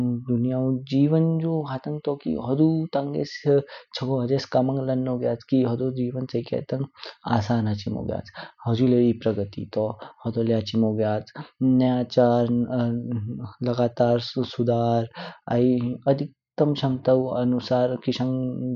दुनियाओ जीवनु तांगेस हाजेस कमांग लानो ग्याच कि चाहिएके तंग जीवन आसान हाचिम ग्याच, हुजू ले ई प्रगति तो होदो ले हाचिमो ग्याच। नया चार, लगातार सुधार आई अधिकतम अनुसार किशतंगु